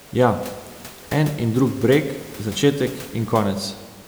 Ja, en in drug breg, začetek in konec.